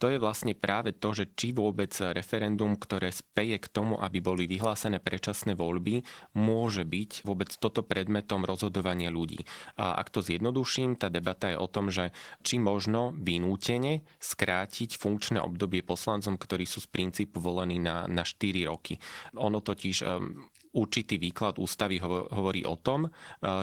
to je vlastne práve to, že či vôbec referendum, ktoré speje k tomu, aby boli vyhlásené predčasné voľby, môže byť vôbec toto predmetom rozhodovania ľudí. A ak to zjednoduším, tá debata je o tom, že či možno vynútene skrátiť funkčné obdobie poslancom, ktorí sú z princípu volení na, na 4 roky. Ono totiž určitý výklad ústavy hovorí o tom, e,